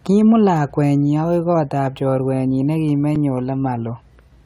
Koimut lakwenyi agoi kot ab chorwenyi negimeche ole ma loo